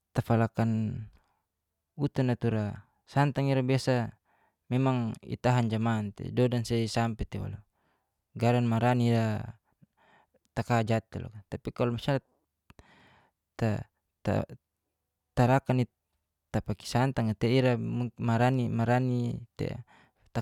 tafalakan utanatura santang ira biasa memang i'tahan jaman tei dodansa sampe tewa loka, garan marania kataja tei loka tapi kalu misalnya tarakani tapake santang tei ira marani tei taka